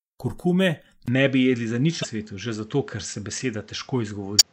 Kurkume ne bi jedli za nič svetu, že zato ker se beseda težko izgovori.